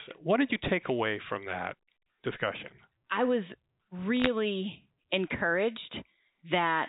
What did you take away from that discussion? I was really encouraged that